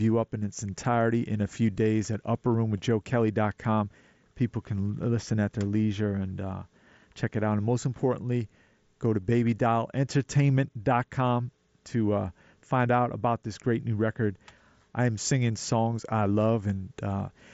up in its entirety in a few days at upperroomwithjoekelly.com. People can listen at their leisure and uh, check it out. And most importantly, go to babydollentertainment.com to uh, find out about this great new record. I am singing songs I love. And, uh,